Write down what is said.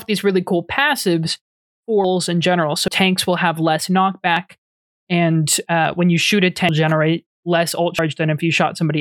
these really cool passives for roles in general. So tanks will have less knockback, and uh, when you shoot a tank, generate less ult charge than if you shot somebody